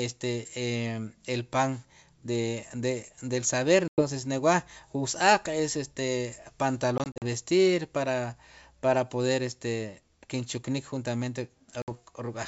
este el pan de. de saber entonces li wa ri ws-aaq este pantalo'n de vestir para poder este kinchuknik juntamente